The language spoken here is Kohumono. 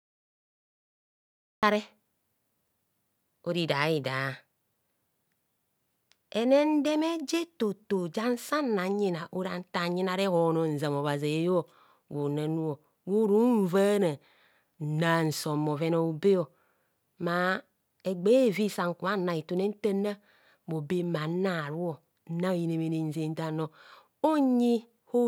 sahotare ora hidahida henendeme eja etoto jansan nan nyina ora nta nyina rehorna nzama obhazi a'yon gwonangwo run vana nna nsong bhoven a'obe mar egbe evi san kubho nan itune ntana bhobe mmanaru nna inemene nzen nor unyi